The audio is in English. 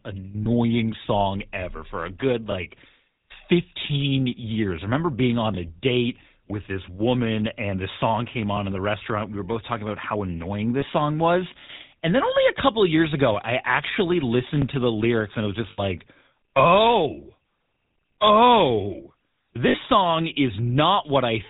annoying song ever for a good like 15 years. I remember being on a date with this woman, and this song came on in the restaurant. We were both talking about how annoying this song was. And then only a couple of years ago, I actually listened to the lyrics, and I was just like, oh oh, this song is not what I